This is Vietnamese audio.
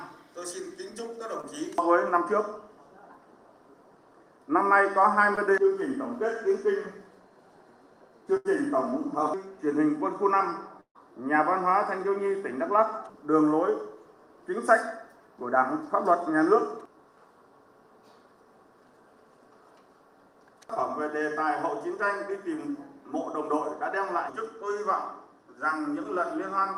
tôi xin kính chúc các đồng chí. So với năm trước, năm nay có 20 đêm chương trình tổng kết tiếng kinh, chương trình tổng hợp truyền hình quân khu 5, nhà văn hóa Thanh thiếu nhi tỉnh Đắk Lắk, đường lối, chính sách của Đảng, pháp luật, nhà nước. Phẩm về đề tài hậu chiến tranh đi tìm mộ đồng đội đã đem lại chức tôi hy vọng rằng những lần liên hoan